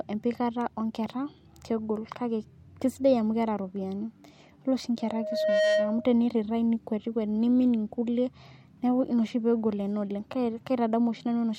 embikata oonkera, kegol kake kaisidai amu keeta iropiyani. Yiolo oshi inkera kisumpua oleng' amu tenirrirae nikuet ikuet, niimin inkulie, neeku inia oshi peegol ena oleng'. Kaitadamu oshi nanu